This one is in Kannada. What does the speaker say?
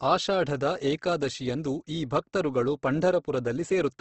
ಆಷಾಢದ ಏಕಾದಶಿಯಂದು ಈ ಭಕ್ತರುಗಳು ಪಂಢರಪುರದಲ್ಲಿ ಸೇರುತ್ತಾರೆ.